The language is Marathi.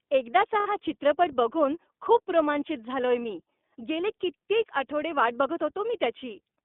एकदाचा हा चित्रपट बघून खूप रोमांचित झालोय मी! गेले कित्येक आठवडे वाट बघत होतो मी त्याची.